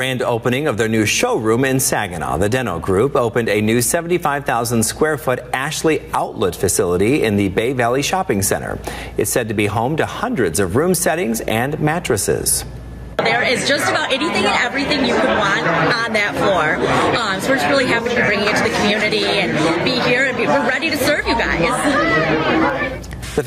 grand opening of their new showroom in Saginaw. The Deno Group opened a new 75,000 square foot Ashley Outlet facility in the Bay Valley Shopping Center. It's said to be home to hundreds of room settings and mattresses. There is just about anything and everything you could want on that floor. Um, so we're just really happy to be bringing it to the community and be here and be, we're ready to serve you guys. The